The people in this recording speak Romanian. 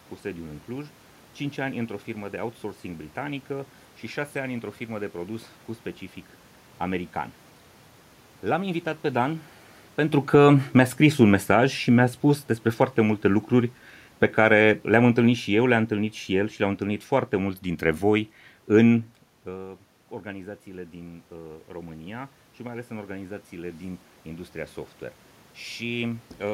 cu sediul în Cluj, 5 ani într-o firmă de outsourcing britanică și 6 ani într-o firmă de produs cu specific american. L-am invitat pe Dan pentru că mi-a scris un mesaj și mi-a spus despre foarte multe lucruri pe care le-am întâlnit și eu, le am întâlnit și el și le-au întâlnit foarte mulți dintre voi în uh, organizațiile din uh, România și mai ales în organizațiile din industria software. Și